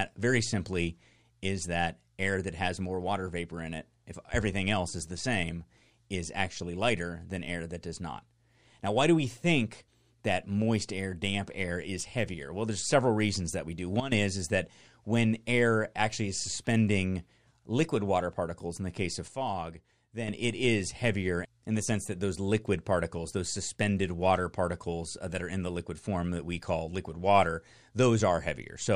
very simply, is that air that has more water vapor in it, if everything else is the same, is actually lighter than air that does not. Now, why do we think that moist air, damp air is heavier? Well, there's several reasons that we do. One is is that when air actually is suspending liquid water particles in the case of fog, then it is heavier in the sense that those liquid particles, those suspended water particles uh, that are in the liquid form that we call liquid water, those are heavier. So